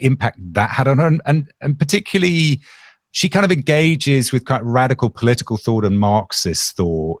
impact that had on her, and and, and particularly. She kind of engages with quite radical political thought and Marxist thought